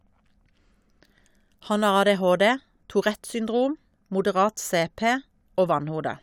Han har ADHD , tourette syndrom, moderat CP og vannhode.